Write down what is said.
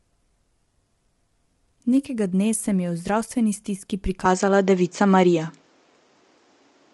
Nekega dne se mi je v zdravstveni stiski prikazala devica Marija.